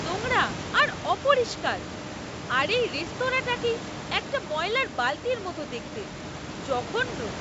নোংরা আর অপরিষ্কার, আর এই রেস্তোরাঁটাকেই একটা ময়লার বালতির মতো দেখতে। জঘন্য!